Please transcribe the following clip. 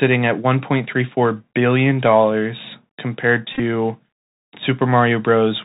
sitting at one point three four billion dollars compared to Super Mario Bros.